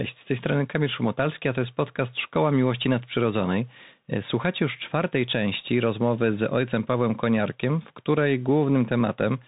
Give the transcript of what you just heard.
Cześć, z tej strony Kamil Szumotalski, a to jest podcast Szkoła Miłości Nadprzyrodzonej. E, słuchacie już czwartej części rozmowy z ojcem Pawłem Koniarkiem, w której głównym tematem,